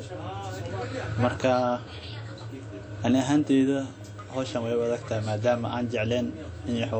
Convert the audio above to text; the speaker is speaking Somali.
marka ani ahanteyds hoshan weybigi adagtahay